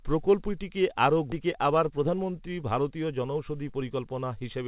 প্রকল্পটিকে আরও এটিকে আবার "প্রধানমন্ত্রী ভারতীয় জনঔষধী পরিকল্পনা" হিসাবে